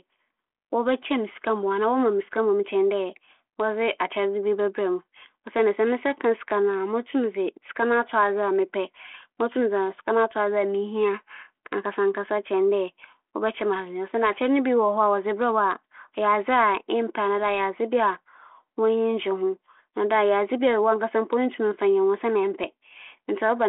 wͻbɛma me sika kyen dɛ wͻbɛkyɛ me adze siantsir nye dɛ, sɛ me nya sika no a, adze a ͻwo dwen ho a etͻe bɛkyɛɛ me no, mobotum akͻ akͻtͻ bi na mbom ebia adze a edze bɛkyɛ me no, bi mpo a nna minnhia anaa munnhu adze a medze bɛyɛ mbom ema me sika no a, emi na minyim dza morohwehwɛ ntsi mobotum akͻtͻ dɛm akyɛdze